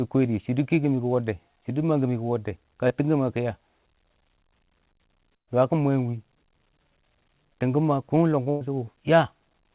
kwɛdɪ, shɪdɔ bɪ kɛkɪm dɪ kʊ kɪ wɔddɛ, ka tɪmkɪm ma, kɪ ya, dwakɪn mwɛ ɪng wɪ, tɪmkɪma, kɔ ɪng lɔngkɪn wʊshʊ kɔ ya